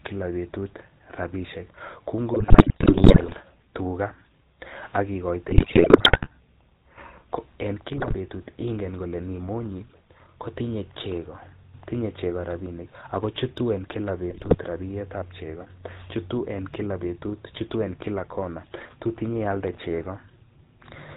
kila betut rabishiek, kou ingunon inial tuga ak igoitoi chego, ko en kila betut ko ingen kole inimunyi ko tinye chego rabinik ako chutu en kila betut rabinik ab chego, chutu en kila betut, chutu en kila kona, tot inyealde chego